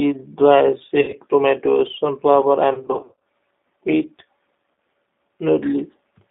its rice, sake, tomatoes, sunflowers, and buckwheat noodles.